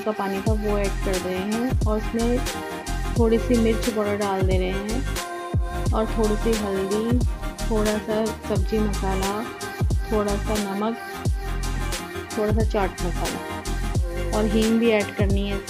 का पानी था वो ऐड कर रहे हैं और उसमें थोड़ी सी मिर्च पाउडर डाल दे रहे हैं और थोड़ी सी हल्दी थोड़ा सा सब्जी मसाला थोड़ा सा नमक थोड़ा सा चाट मसाला और हींग भी ऐड करनी है